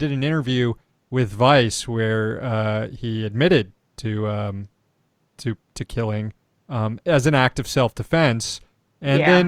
did an interview with Vice where uh, he admitted to um, to to killing um, as an act of self defense and yeah. then